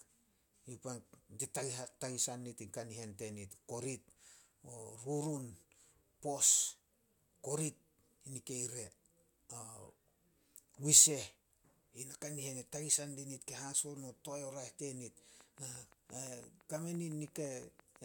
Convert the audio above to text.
Te tagisan nit in kanihen tenit. Korit, o rurun, pos, korit yini kei re, ao wiseh. Yi nakanihen e tagisan dinit ke haso no toae o raeh tenit. Ai kame nin nikai